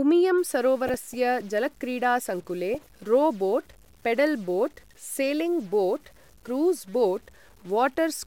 उमियम् सरोवरस्य जलक्रीडासङ्कुले row boat, pedal boat, sailing boat, cruise boat, water